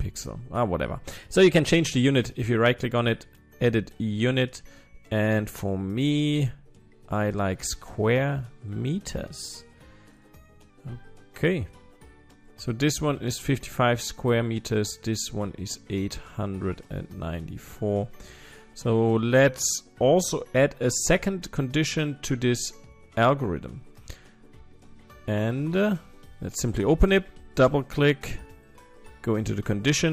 pixel? Ah, whatever. So you can change the unit if you right click on it, edit unit. And for me, I like square meters. Okay. So this one is 55 square meters. This one is 894. So let's also add a second condition to this algorithm. And uh, let's simply open it, double click, go into the condition.